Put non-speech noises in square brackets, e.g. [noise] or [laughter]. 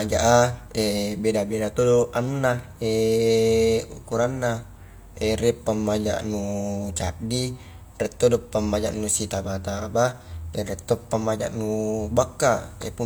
a [hesitation] beda-beda todo anunna [hesitation] ukuranna, [hesitation] riek pammaja nu caddi, riek todo pammaja nu sitaba-taba, [hesitation] riek to pammaja nu bakka, [hesitation]